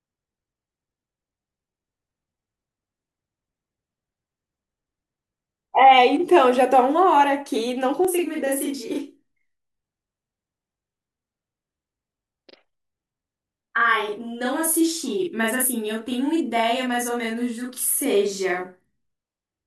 É, então, já tô há uma hora aqui, não consigo me decidir. Ai, não assisti, mas assim, eu tenho uma ideia mais ou menos do que seja.